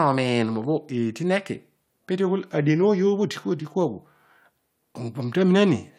oniin mobho eedi neki peedi oghol adiem oiu ōbho odikwa odikwa,